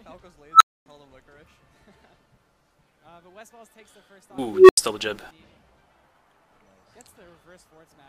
Ooh, double jab. Gets the reverse forward smash.